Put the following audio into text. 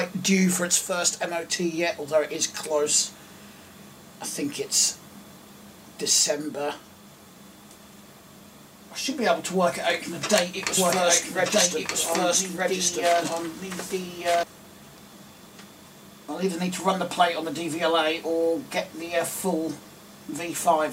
due for its first MOT yet, although it is close. I think it's December. I should be able to work it out from the date it was first registered, but I'll need the... Uh, I'll either need to run the plate on the DVLA or get the uh, full V5